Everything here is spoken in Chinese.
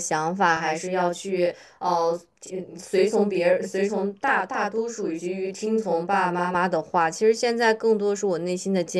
想法，还是要去呃听随从别人、随从大大多数以及于听从爸爸妈妈的话。其实现在更多是我内心的坚